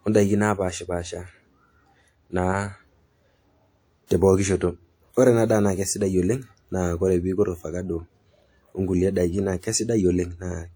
o ndaiki naapaashipaasha naa tepoki shoto. Ore ena daa naa kesidai oleng a ore peikur olvakado okulie daiki naa kesidai oleng, naa